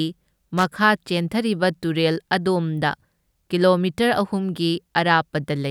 ꯃꯈꯥ ꯆꯦꯟꯊꯔꯤꯕ ꯇꯨꯔꯦꯜ ꯑꯗꯣꯝꯗ ꯀꯤꯂꯣꯃꯤꯇꯔ ꯑꯍꯨꯝꯒꯤ ꯑꯔꯥꯞꯄꯗ ꯂꯩ꯫